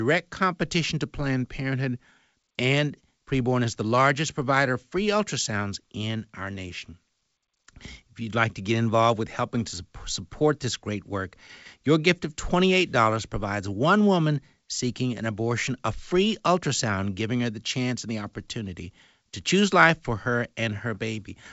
direct competition to Planned Parenthood, and Preborn is the largest provider of free ultrasounds in our nation. If you'd like to get involved with helping to support this great work, your gift of $28 provides one woman seeking an abortion a free ultrasound, giving her the chance and the opportunity to choose life for her and her baby.